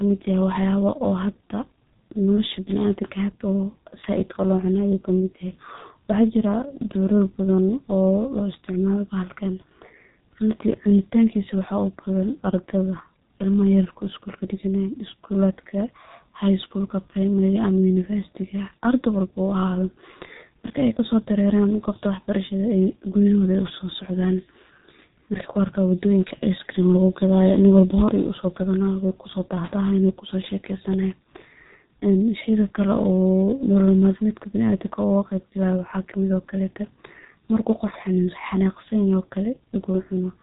kamid yahay waxyaabo oo hada nolosha bini adamka oo hada zaaid loo cuno kamid yahay ,waxaa jiraa doorar badan oo loo isticmaalo bahalkaan ,runtii cunitaan kiisa waxaa ubadan ardada ,ilmaha yaryarka oo iskulaadka dhiganayaan, iskulaadka high school ka primary ga ,university ga ardey walbo ha ahaado , marka ay kasoo dareeraan goobta wax barashada ay guriyahooda ay usoo socdaan markeey ku arkaan wadooyinka ice cream ka lagu gadaayo qof walbo hore buu usoo gadanaa ,wuu kusoo dahdahaa ,weyna kusoo shekeysanayaan .Sidoo kale oo nolol maalmeedka biniadamka uga qeeb galaayo waxaa kamid eh oo kale te markuu qof xanaaq san yahay oo kale iguu cuno